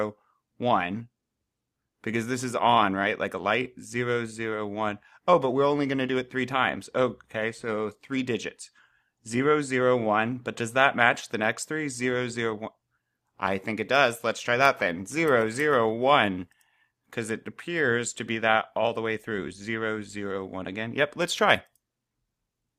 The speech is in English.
one. Because this is on, right? Like a light, zero, zero, one. Oh, but we're only gonna do it three times. Okay, so three digits. Zero, zero, one, but does that match the next three? Zero, zero, one. I think it does. Let's try that then. Zero, zero, one because it appears to be that all the way through. Zero, zero, one again. Yep, let's try.